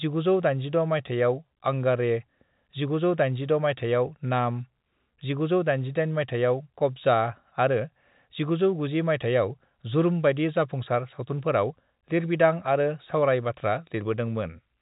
1986 माइथायाव अंगारे, 1986 माइथायाव नाम, 1988 माइथायाव कबजा आरो 1990 माइथायाव जुर्म बाइदि जाफुंसार सावथुनफोराव लिरबिदां आरो सावराय बाथ्रा लिरबोदों मोन ।"